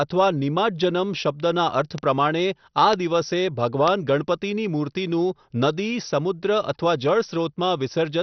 અથવા 'નિમાજ્જનમ' શબ્દના અર્થ પ્રમાણે, આ દિવસે ભગવાન ગણપતિની મૂર્તિનું નદી, સમુદ્ર અથવા જળ સ્રોતમાં વિસર્જન